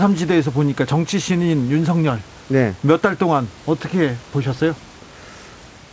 제3지대에서 보니까 정치 신인 윤석열 네. 몇 달 동안 어떻게 보셨어요?